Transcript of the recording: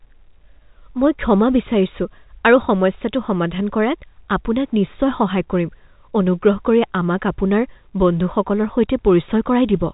মই ক্ষমা বিচাৰিছো আৰু সমস্যাটো সমাধান কৰাত আপোনাক নিশ্চয় সহায় কৰিম। অনুগ্ৰহ কৰি আমাক আপোনাৰ বন্ধুসকলৰ সৈতে পৰিচয় কৰাই দিব